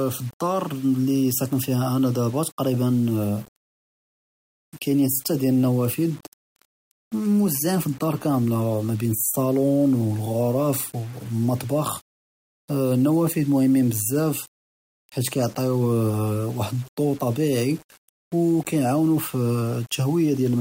פַלְדַּאר לִי סַאקְן פִיהَا אַנַא דַאבַּא תַקרִיבַּא קַאיִנִין סִתַּה דִיַאל לְנַּוַאפְذ מְזוּעִין פַלְדַּאר כַּאמְלָה מַאבֵּּין סַאלוֹן וּלְחֻ'רוּף וּלְמַטְבַּח, לְנַּוַאפְذ מְהִימִּין בְּזַאף חֵית כַּאיַעְטִיוּ וַחְד אֶצְּדוּ טַבִיעִי וּכַאיַעַאוּנוּ פַלְתַּהוּיַה דִיַאל